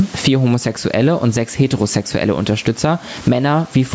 vier homosexuelle und sechs heterosexuelle Unterstützer, Männer wie